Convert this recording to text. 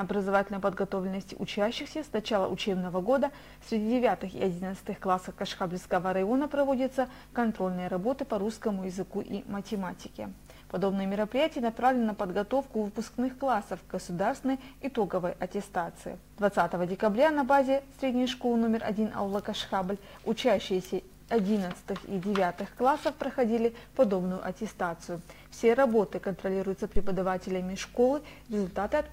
образовательной подготовленности учащихся с начала учебного года среди 9 и 11 классов Кашхабльского района проводятся контрольные работы по русскому языку и математике. Подобные мероприятия направлены на подготовку выпускных классов к государственной итоговой аттестации. 20 декабря на базе средней школы номер один Аула Кашхабль учащиеся 11 и 9 классов проходили подобную аттестацию. Все работы контролируются преподавателями школы, результаты